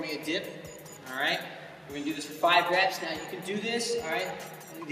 a dip, all right? We're gonna do this for five reps. Now you can do this, all right, the